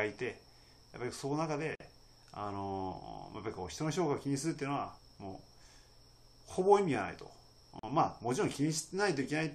いてやっぱりその中であのやっぱりこう人の評価を気にするっていうのはもうほぼ意味がないとまあもちろん気にしないといけないっ